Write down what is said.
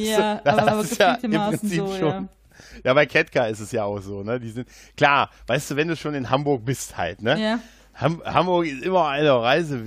ja, du? das aber ist ja im Prinzip so, schon. Ja. ja. bei Ketka ist es ja auch so, ne? Die sind klar, weißt du, wenn du schon in Hamburg bist halt, ne? Ja. Ham Hamburg ist immer eine Reise